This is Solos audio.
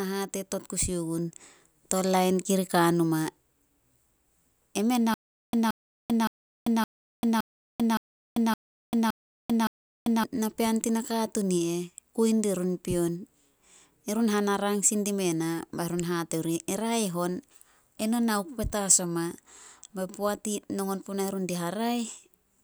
hatetot kusi gun, to lain kiri ka ai numa. "Emen nao napean tin nakatuun i eh, kui dirun pion. Erun hana rang sin dime na. Bai run hate orih, "E raeh on, eno nao ku petas oma." Ba poat i nongon punai run di haraeh,